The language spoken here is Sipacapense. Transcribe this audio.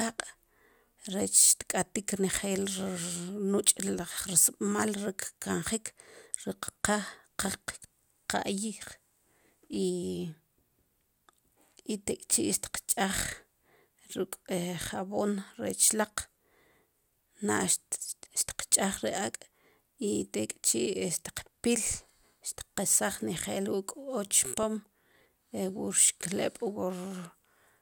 q'aq' rech tk'atik nejel rir rnuch' laj smaal ri kkanjik ri qa qka'yij i tek'chi tikch'aj ruk' jabon rech laq na'l tqch'aj ri ak' i tek'chi tiq pil tqkesaj njeel wu k'o chpom wu rxkleb' ruk' wu rr